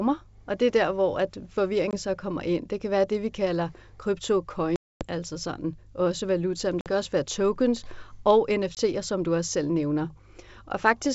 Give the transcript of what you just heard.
og det er der, hvor at forvirringen så kommer ind. Det kan være det, vi kalder coins, altså sådan også valuta, men kan også være tokens, og NFT'er, som du også selv nævner. Og faktisk